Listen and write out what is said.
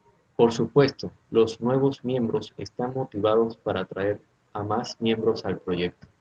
Por supuesto, los nuevos miembros están motivados para atraer a más miembros al proyecto.